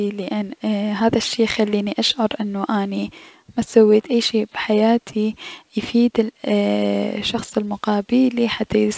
لأن هذا الشي يخليني اشعر اني مسويت اي شي بحياتي يفيد الشخص المقابيلي حتى يس